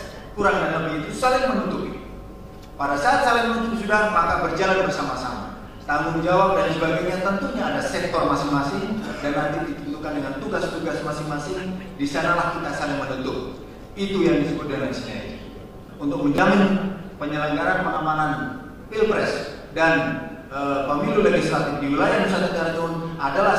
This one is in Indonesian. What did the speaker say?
kurang dan lebih itu saling menutupi. Pada saat saling menutupi sudah, maka berjalan bersama-sama. Tanggung jawab dan sebagainya tentunya ada sektor masing-masing dan nanti ditentukan dengan tugas-tugas masing-masing. Di sanalah kita saling menutup. Itu yang disebut dengan sinergi. Untuk menjamin penyelenggaraan pengamanan pilpres dan e, pemilu legislatif di wilayah Nusa Tenggara Timur adalah